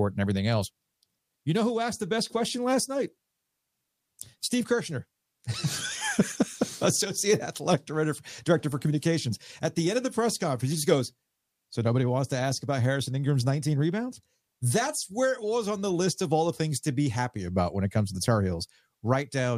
and everything else. You know who asked the best question last night? Steve Kirschner. associate athletic director, director for communications. At the end of the press conference, he just goes, So nobody wants to ask about Harrison Ingram's 19 rebounds? That's where it was on the list of all the things to be happy about when it comes to the Tar Heels, right down